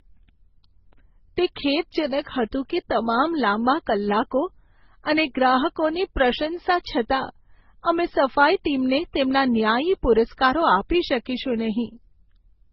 તે ખેદજનક હતું કે તમામ લાંબા કલાકો અને ગ્રાહકોની પ્રશંસા છતાં, અમે સફાઈ ટીમને તેમના ન્યાયી પુરસ્કારો આપી શકીશું નહીં.